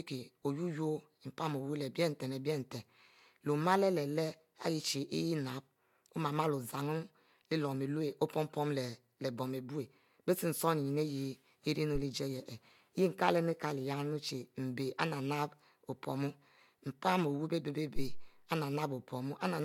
kie oyu-yuro mpan owu leh oyu yuro leh biele nten leh biele nten leh oma leleh yah chie inap omale-male ozannu leh lum Iwu opom-pom leh boun ari biu biechin-chin nyia yah ari ijie yeh kielo-kielo chie chie mbe nap-nap opom mpan owu bie-bie nap-nap opom